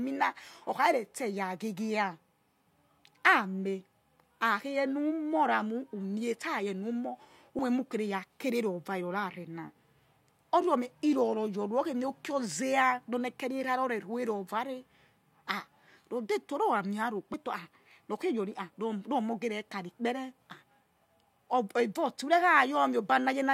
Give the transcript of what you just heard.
mi na̱ okha reretse ragiegiya ha̱ meh akha̱ khei your nu̱ moh who mie tsara ye moh who̱ moi emmukere ra kereror vare ror ra̱ re̱ na̱ or ri or meh he̱ ror ro your ri okhei mieh uki ozerya ni or ni e̱keriera ra or re rue ro va re ha o̱detor or ra mie arokpa detor okhei youri ha ror mor gere khari kpere ha eva otse who re̱ ha ra your moi ana na ye na